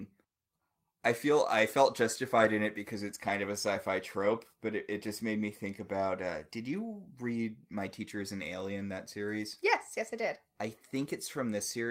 I feel I felt justified in it because it's kind of a sci-fi trope, but it, it just made me think about. Uh, did you read My Teacher Is an Alien that series? Yes, yes, I did. I think it's from this series.